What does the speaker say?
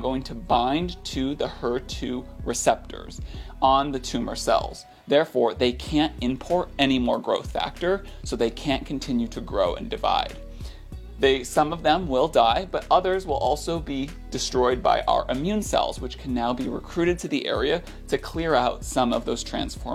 going to bind to the HER2 receptors on the tumor cells. Therefore, they can't import any more growth factor, so they can't continue to grow and divide. They, some of them will die, but others will also be destroyed by our immune cells, which can now be recruited to the area to clear out some of those transformed